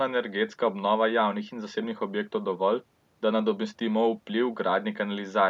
energetska obnova javnih in zasebnih objektov dovolj, da nadomestimo vpliv gradnje kanalizacij